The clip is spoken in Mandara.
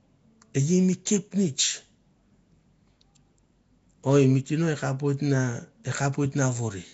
e i mi kepnets oi mi tino akapoit na ore na vore,